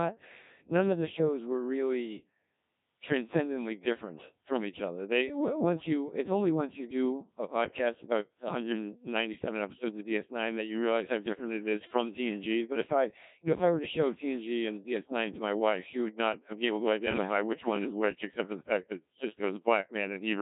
not, none of the shows were really, transcendently different from each other. They w- once you it's only once you do a podcast about 197 episodes of DS9 that you realize how different it is from TNG. But if I, you know, if I were to show TNG and DS9 to my wife, she would not be able to identify yeah. which one is mm-hmm. which, except for the fact that Sisko is a black man and he